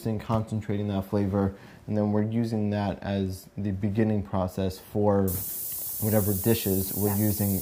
concentrating that flavor, and then we're using that as the beginning process for whatever dishes we're yeah. using,